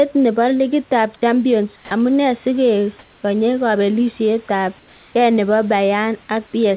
let nebo ligitab Champions Amune si kegonye kobelisitab kee nebo Bayern ak PSG